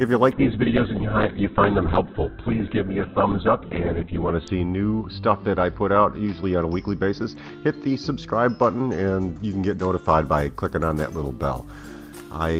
If you like these videos and you, you find them helpful, please give me a thumbs up. And if you want to see new stuff that I put out, usually on a weekly basis, hit the subscribe button and you can get notified by clicking on that little bell. I